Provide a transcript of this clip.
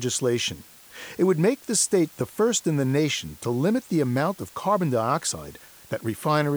legislation. It would make the state the first in the nation to limit the amount of carbon dioxide that refineries,